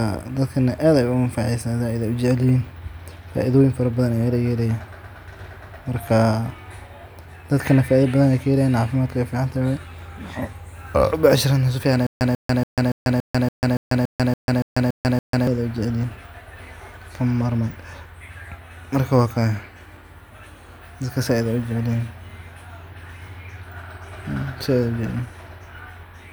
dadkana zaith aye ujeclyixin kama marman.